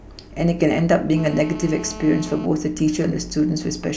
and it can end up being a negative experience for both the teacher and the student with special